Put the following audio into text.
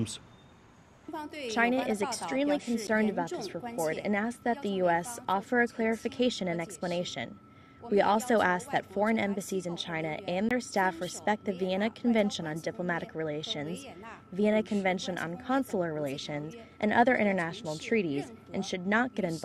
China is extremely concerned about this report and asks that the U.S. offer a clarification and explanation. We also ask that foreign embassies in China and their staff respect the Vienna Convention on Diplomatic Relations, Vienna Convention on Consular Relations, and other international treaties, and should not get